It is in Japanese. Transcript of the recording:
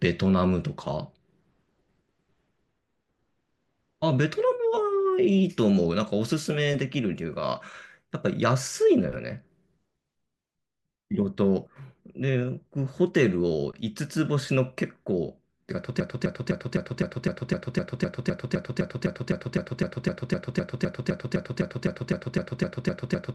ベトナムとか。あ、ベトナムはいいと思う。なんかおすすめできる理由が、やっぱり安いのよね。色と。で、僕ホテルを5つつ星の結構、てかとて